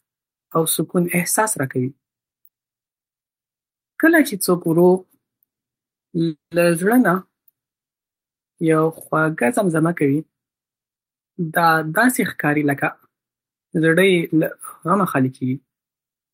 او سکون احساس راکوي. کله چې څوک ورو، له زړه نه، یوه خوږه زمزمه کوي، دا داسې ښکاري لکه زړه یې له غمه خالي کېږي.